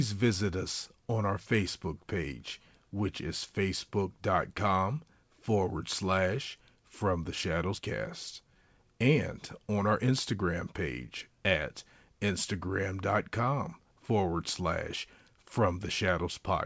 visit us on our Facebook page, which is facebook.com forward slash from the shadows podcast, and on our Instagram page at instagram.com forward slash from the shadows